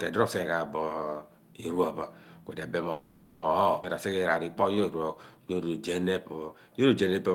kidi rosighe ghaa bo oloerua aru asighe ku yoor oru odian innah pho ku yoor oten onyeene